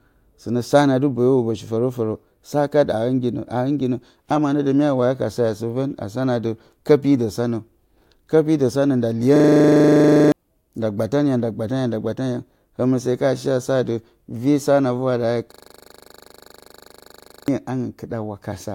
sɨnǝ saa nadɨ bǝyǝ hubǝshi fǝrǝ a hɨnginǝ ama ne dǝ mya waya ka se a si san ati kǝpidǝ sanǝnda gbyetan yang hǝmǝ sa ka shi sa hye